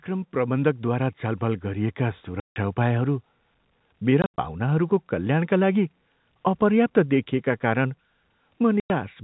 प्रबन्धकद्वारा छलफल गरिएका सुरक्षा उपायहरू मेरा पाहुनाहरूको कल्याणका लागि अपर्याप्त देखिएका कारण म निराश